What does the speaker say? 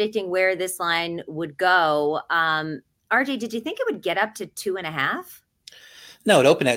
predicting where this line would go. Um, RJ, did you think it would get up to two and a half? No, it opened at